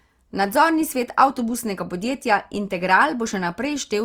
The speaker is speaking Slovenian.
Nadzorni svet avtobusnega podjetja Integral bo še naprej štel